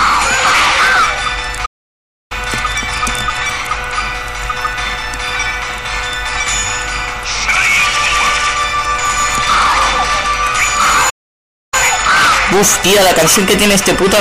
Uf, tío, la canción que tiene este puto